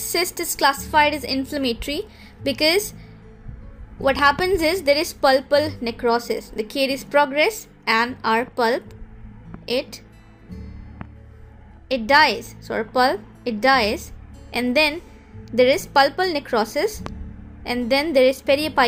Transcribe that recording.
cyst is classified as inflammatory because what happens is there is pulpal necrosis the caries progress and our pulp it it dies so our pulp it dies and then there is pulpal necrosis and then there is periapical